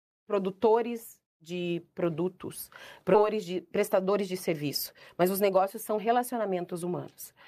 produtores de produtos, produtores de prestadores de serviço, mas os negócios são relacionamentos humanos.